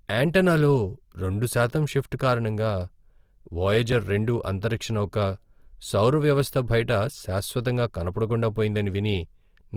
యాంటెన్నాలో రెండు శాతం షిఫ్ట్ కారణంగా వోయేజర్ రెండు అంతరిక్ష నౌక సౌర వ్యవస్థ బయట శాశ్వతంగా కనబకుండా పోయిందని విని